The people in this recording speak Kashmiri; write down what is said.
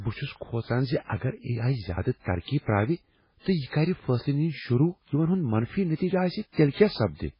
بہٕ چھس کھوژان ز اگر اے۔ آۓ زیادہ ترقی پراوِ تہٕ یہٕ کرِ فیصلہٕ نِنۍ شروع یمن ہند منفی نتیجہٕ آسن تیلہٕ کیا سپدِ۔